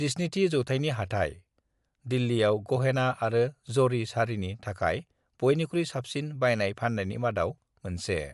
17थि जौथायनि हाथाय, दिल्लीयाव गहेना आरो जरी साड़िनि थाखाय बयनिख्रुइ साबसिन बायनाय-फाननायनि मादाव मोनसे।"